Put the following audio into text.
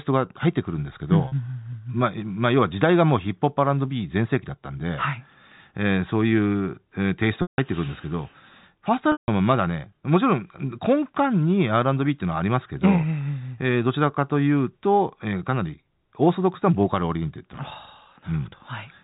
ストが入ってくるんですけど、はまあ、まあ、要は時代がもうヒップホップ R&B 全盛期だったんで、はい、えー、そういう、えー、テイスト入ってくるんですけど、ファーストアムはまだね、もちろん根幹に R&B っていうのはありますけど、えー、えー、どちらかというと、えー、かなりオーソドックスなボーカルオリエンテッドな。なるほど。うん、はい。